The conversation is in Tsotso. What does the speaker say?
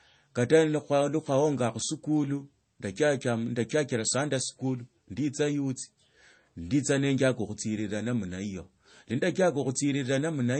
kata nikhusaongaa khusikuli ndachiakira sunday school ndiitsa youth ndiitsa ninjaka namna hiyo lwa ndatsiaka khutsirira namna